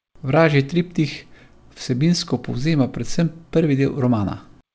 Vražji triptih vsebinsko povzema predvsem prvi del romana.